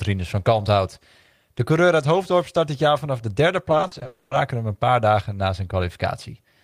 Rinus van Kalmthout. De coureur uit Hoofddorp start dit jaar vanaf de derde plaats en spraken hem een paar dagen na zijn kwalificatie.